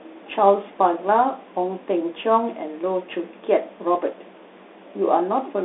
Charles Paglar Ong Teng Cheong and Loh Choo Kiat Robert you are not